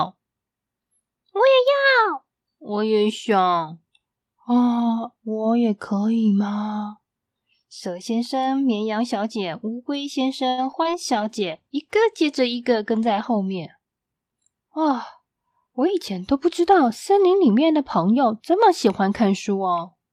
我也要。我也想啊，我也可以吗？蛇先生、绵羊小姐、乌龟先生、獾小姐，一个接着一个跟在后面。啊，我以前都不知道森林里面的朋友这么喜欢看书哦。